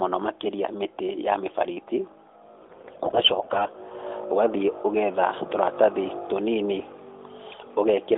mũno makĩria mĩtĩ ya mĩbariti, ũgacoka ũgathiĩ ũgetha tũratathi tũnini, ũgekĩra